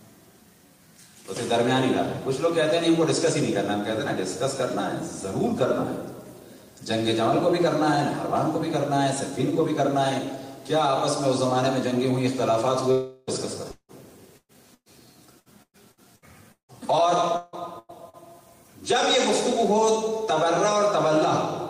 साथ उसे तो दरमियान ही रहा है कुछ लोग कहते हैं नहीं हमको डिस्कस ही नहीं करना हम कहते हैं ना डिस्कस करना है ज़रूर करना है जंग जमल को भी करना है नहरवान को भी करना है सफ़ीन को भी करना है क्या आपस में उस ज़माने में जंगे हुई इख्तलाफात हुए डिस्कस करना और जब ये गुफ्तु हो तबर्रा और तबल्ला